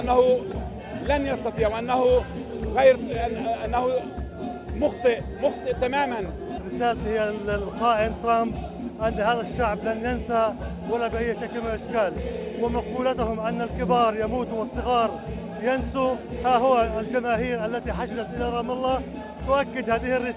انه لن يستطيع وانه غير انه مخطئ مخطئ تماما رسالتي للخائن ترامب ان هذا الشعب لن ينسى ولا باي شكل من الاشكال ومقولتهم ان الكبار يموت والصغار ينسوا ها هو الجماهير التي حشدت إلى رام الله تؤكد هذه